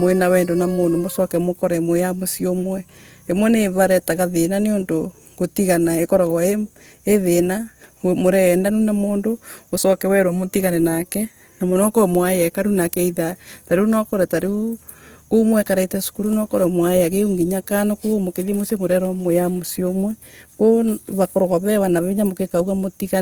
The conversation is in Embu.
mwina wendo na mundu mukorwe mwi a mucii umwe rimwe nivarataga thiina nondu gutigana ikoragwai thiina. Mureendanu na mundu ucoke wirue mutigane nake na muno nookorwe mwai ekarunake either nookorwe tariu nookorwe tariu kuu mwekarite cukuru nokorwe mwatagiu nginyakana koguo mukithie mucii murerwa mwi a mucii umwe riu ugakoraga ve wanavinya gutigana.